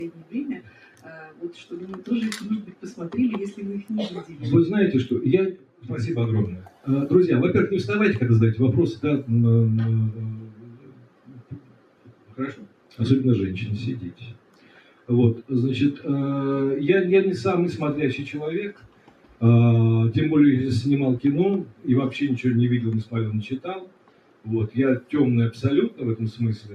последнее время, э, вот чтобы мы тоже их, может быть, посмотрели, если мы их не видели? Вы знаете что, я... Спасибо огромное. Друзья, во-первых, не вставайте, когда задаете вопросы, да, хорошо, особенно женщины, сидите. Вот, значит, я, я не самый смотрящий человек, а, ну, тем более, я снимал кино и вообще ничего не видел, не смотрел, не читал, вот, я темный абсолютно в этом смысле,